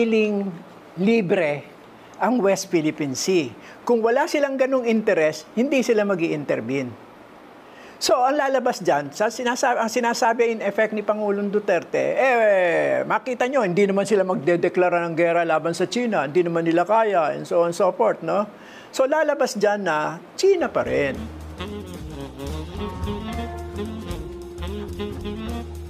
libre ang West Philippine Sea. Kung wala silang ganong interes, hindi sila mag intervene So, ang lalabas dyan, sa sinasabi, ang sinasabi in effect ni Pangulong Duterte, eh, makita nyo, hindi naman sila magdedeklara ng gera laban sa China, hindi naman nila kaya, and so on and so forth, no? So, lalabas dyan na China pa rin.